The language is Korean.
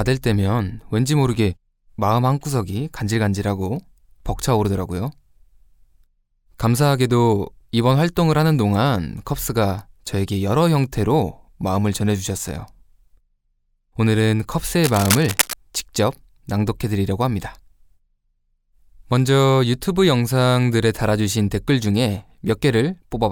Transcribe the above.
받을 때면 왠지 모르게 마음 한구석이 간질간질하고 벅차오르더라고요. 감사하게도 이번 활동을 하는 동안 컵스가 저에게 여러 형태로 마음을 전해주셨어요. 오늘은 컵스의 마음을 직접 낭독해드리려고 합니다. 먼저 유튜브 영상들에 달아주신 댓글 중에 몇 개를